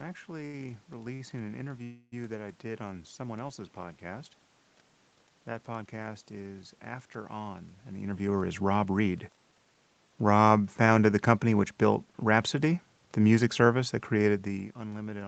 actually releasing an interview that I did on someone else's podcast. That podcast is After On, and the interviewer is Rob Reid. Rob founded the company which built Rhapsody, the music service that created the unlimited